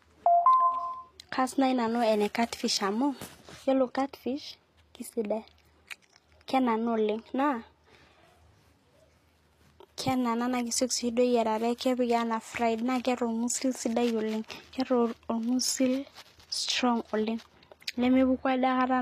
kaas naji nanu ene catfish amu iyiolo catfish kisidai, kenana oleng naa ,kenaa naa kisioki doi eyierare, kepiki anaa fried naa keeta orgusil sidai oleng . keeta orngusil strong oleng .